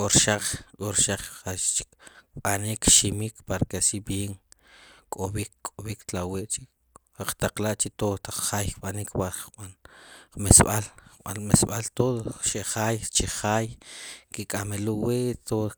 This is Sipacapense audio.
rxaq, k'o rxaq kaqchi, kb'anik kximik para que asi bien kk'ob'ik tlawi' chi' qtala' chi todo taq jaay, b'anik wa' jun mesb'al, kb'an mesb'al todo xq' jaay, chi' jaay, ki' k'amelul wi' todo